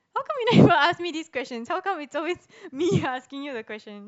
how come you never ask me these questions how come it's always me asking these questions